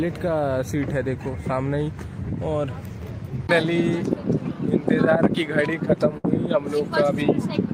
का सीट है देखो सामने ही और पहली इंतज़ार की घड़ी ख़त्म हुई हम लोग का अभी